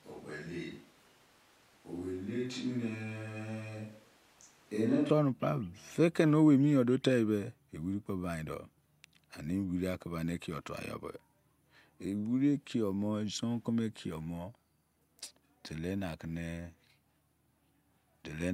okpo eleyi oweletimine ene torumene pa vekene owemiyo duo seri embe emiri kpo baindo ani ewii akene ekiyoi wa yobe emiri ekiyomo ezonkeme ekiyomo dolena kene dolen